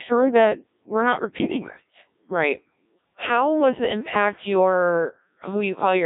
sure that we're not repeating that. Right. How was the impact your, who you call your,